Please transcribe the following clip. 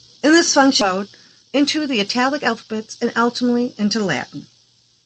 In this function, borrowed into the Italic alphabets and ultimately into Latin.